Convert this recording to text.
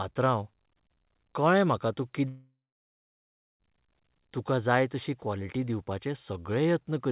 पात्रांव, कळ्ळें म्हाका तूं कित्याक तुका जाय तशी क्वालिटी दिवपाचे सगळे यत्न